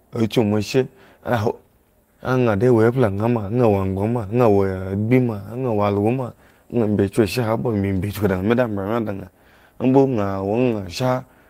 kyu moashe aho a nha dhe wo kplana ma la wha wo angban nha wo agbi ma nha wo also ma abi kyu ashe bi kyu dan bwre awyen dan nha mbo nha wonha sha